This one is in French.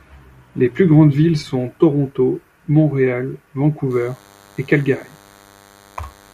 Les plus grandes villes sont Toronto, Montréal, Vancouver et Calgary.